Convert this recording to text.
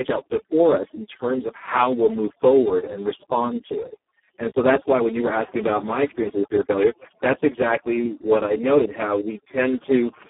out before us in terms of how we'll move forward and respond to it. And so that's why when you were asking about my experience with the fear of failure, that's exactly what I noted how we tend to